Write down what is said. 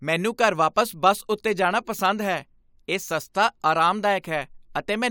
ਮੈਨੂੰ ਘਰ ਵਾਪਸ ਬਸ ਉੱਤੇ ਜਾਣਾ ਪਸੰਦ ਹੈ। ਇਹ ਸਸਤਾ, ਆਰਾਮਦਾਇਕ ਹੈ ਅਤੇ ਮੈਂ